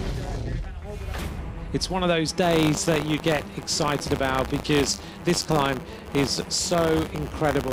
It's one of those days that you get excited about because this climb is so incredible.